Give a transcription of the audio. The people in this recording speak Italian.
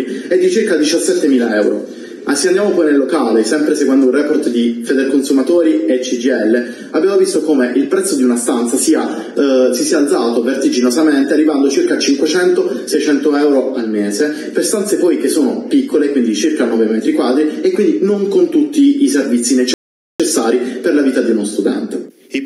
è di circa 17.000 euro. Ma se andiamo poi nel locale, sempre seguendo un report di Federconsumatori e CGL, abbiamo visto come il prezzo di una stanza sia, eh, si sia alzato vertiginosamente, arrivando a circa 500-600 euro al mese, per stanze poi che sono piccole, quindi circa 9 metri quadri, e quindi non con tutti i servizi necessari per la vita di uno studente. I